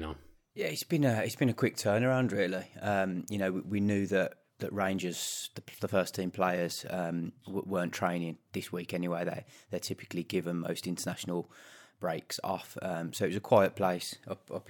on? Yeah, it's been a it's been a quick turnaround, really. Um, you know, we, we, knew that that Rangers, the, the first team players, um, w- weren't training this week anyway. They they're typically given most international breaks off. Um, so it was a quiet place up, up